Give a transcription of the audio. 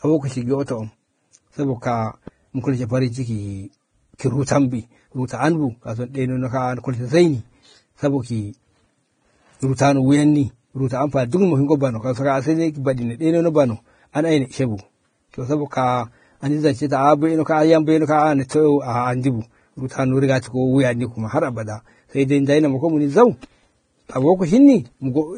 ka lokaci yoto sabo kaa'a mu kolshe farinciki ki rutan bi ruta andi bu kauso na ɗeinonno kaa'a saboki rutanno wuyano an bu du ruta no mokin ni bano ni ɗeinanno bano an ruta bu sabo kaa'a an zance yam ta baino kaa'a andi bu rutano rigatiko wuyanni kuma har abada saidai na Deyi na mokno muni zau a lokacinni mu go